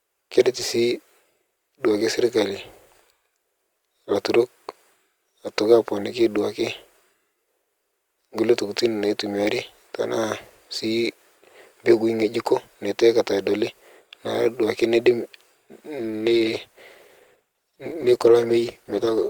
Kereet sii duake sirikali laaturok atua aponiiki duake nkulee ntokitin naitumiari tana sii mbegui ng'ejukoo natuu akaata adolii naa duake nediim neikoo laimei metaa